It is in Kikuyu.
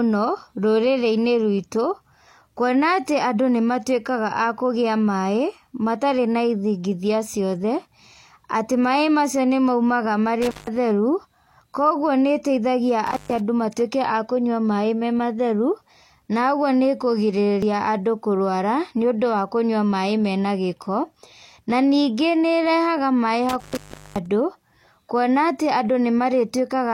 mũno, rũrĩrĩinĩ ruitũ, kuona atĩ andũ nĩmatuĩkaga a kũgĩa maĩ, matĩrĩ na ithingithia cothe, atĩ maĩ macio nĩmaumaga marĩ matheru, koguo nĩteithagia andũ matuĩke ma kũnyua maĩ me matheru, na ũguo nĩkũgĩrĩrĩria andũ kũrwara, nĩũndũ wa kunyua maĩ mena gĩko, na nĩngĩ nĩrehaga maĩ andũ, kuona atĩ andũ nĩmarĩtuĩkaga